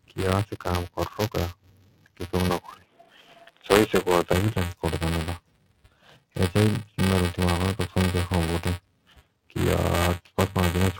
से या करूदा नू ला कस बेर दिना